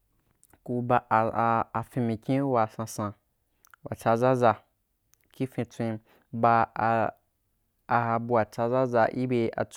fin mikyin wa sansan wa tsaʒaʒa kí fin tswin ba a'a bya tsaʒaʒa i be